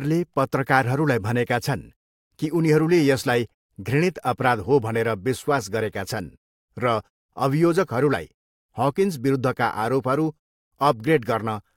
पत्रकारहरूलाई भनेका छन् कि उनीहरूले यसलाई घृणित अपराध हो भनेर विश्वास गरेका छन् र अभियोजकहरूलाई हकिन्स विरुद्धका आरोपहरू अपग्रेड गर्न